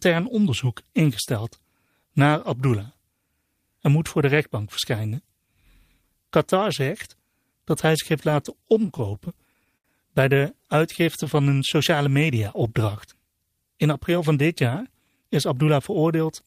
intern onderzoek ingesteld naar Abdullah en moet voor de rechtbank verschijnen. Qatar zegt dat hij zich heeft laten omkopen bij de uitgifte van een sociale media-opdracht. In april van dit jaar is Abdullah veroordeeld